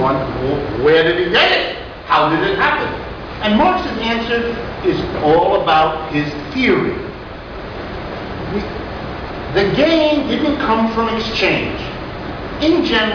one, where did he get it? How did it happen? And Marx's answer is all about his theory. the gain didn't come from exchange. In general,